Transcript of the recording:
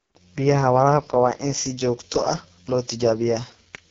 Biyaha waraabka waa in si joogto ah loo tijaabiyaa.